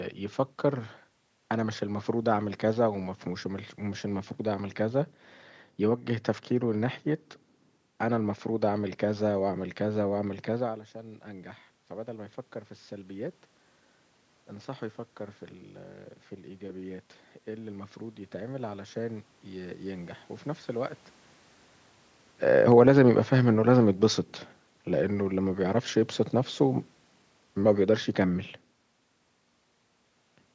يفكر انا مش المفروض اعمل كذا ومش مش المفروض اعمل كذا يوجه تفكيره ناحية انا المفروض اعمل كذا واعمل كذا واعمل كذا علشان انجح فبدل ما يفكر في السلبيات انصحه يفكر في ال- في الايجابيات إيه اللي المفروض يتعمل علشان ي- ينجح وفي نفس الوقت آه، هو لازم يبقى فاهم انه لازم يتبسط لانه اللي ما بيعرفش يبسط نفسه ما بيقدرش يكمل